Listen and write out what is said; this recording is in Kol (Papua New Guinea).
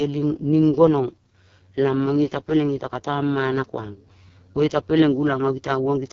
ning gunong lamong io to peleng io to ka tong mana kuang. Ke io to peleng gulang ngo ngi